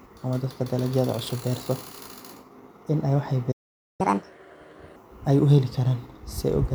ama dadka dalabyad cusub berto in ay wxay beranay u helikaran si ay u